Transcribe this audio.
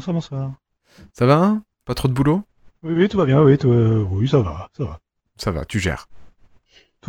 Bonsoir, bonsoir. Ça va Pas trop de boulot oui, oui, tout va bien, euh, oui, ça va, ça va. Ça va, tu gères. Tout